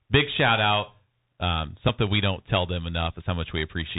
big shout out. Um, something we don't tell them enough is how much we appreciate